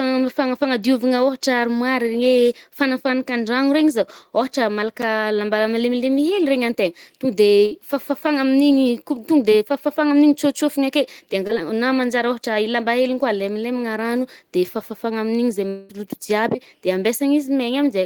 -fanadiovagna ôhatra armoire-regny e, fanàfanaka an-dragno regny zaho, ôhatra malaka lambà malemilemy hely regny antegna. To de fàfafafàna amin’igny ko, to nde fafafafagna amin’igny tso-tsôfigny ake, de angalà ,na manjary ôhatra i lamba hely igny koà lemilemagna ragno de fafafafàgna amin’igny zay malotoloto jiaby. De ambesagna izy megny aminje